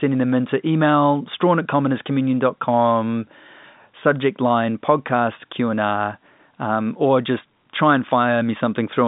sending them into email, strawn at commonerscommunion.com, subject line podcast Q&R, um, or just try and fire me something through